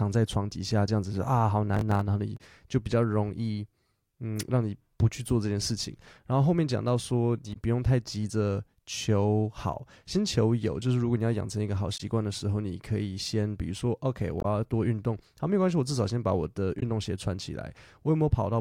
藏在床底下，这样子是啊，好难拿，然后你就比较容易，嗯，让你。不去做这件事情，然后后面讲到说，你不用太急着求好，先求有。就是如果你要养成一个好习惯的时候，你可以先，比如说，OK，我要多运动，好，没关系，我至少先把我的运动鞋穿起来。我有没有跑到